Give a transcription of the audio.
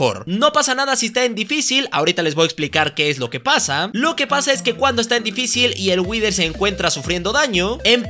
mejor. No pasa nada si está en difícil, ahorita les voy a explicar qué es lo que pasa. Lo que pasa es que cuando está en difícil y el Wither se encuentra sufriendo daño,